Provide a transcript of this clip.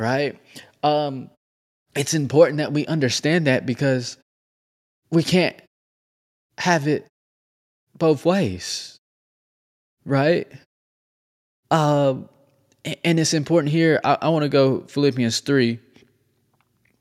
right um it's important that we understand that because we can't have it both ways, right? Uh, and it's important here. I, I want to go Philippians 3,